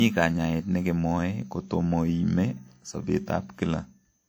Momii kanyaet nekemoe kotomoime sobeet ab kila